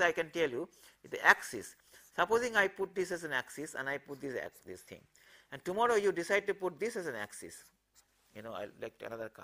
I can tell you the axis, supposing I put this as an axis and I put this as this thing and tomorrow you decide to put this as an axis, you know I like another